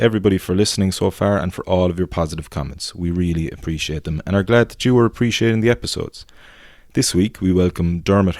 everybody for listening so far and for all of your positive comments. We really appreciate them and are glad that you are appreciating the episodes. This week we welcome Dermot